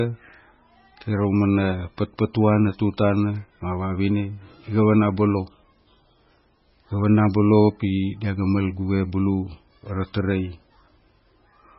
kai ra mana patpatuana, tutana, ma vavina iga vana bolo. Iga vana bolo pi, diaga mal guve bulu ra tarai.